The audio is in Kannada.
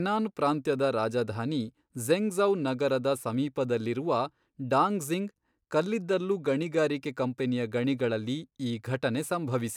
ಹೆನಾನ್ ಪ್ರಾಂತ್ಯದ ರಾಜಧಾನಿ ಝೆಂಗ್ಝೌ ನಗರದ ಸಮೀಪದಲ್ಲಿರುವ ಡಾಂಗ್ಸಿಂಗ್ ಕಲ್ಲಿದ್ದಲು ಗಣಿಗಾರಿಕೆ ಕಂಪನಿಯ ಗಣಿಗಳಲ್ಲಿ ಈ ಘಟನೆ ಸಂಭವಿಸಿದೆ.